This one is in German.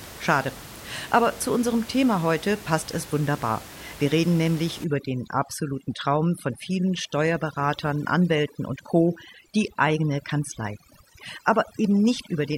Schade. Aber zu unserem Thema heute passt es wunderbar. Wir reden nämlich über den absoluten Traum von vielen Steuerberatern, Anwälten und Co, die eigene Kanzlei. Aber eben nicht über